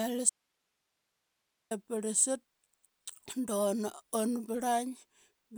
bep parlsat duna, una brlaing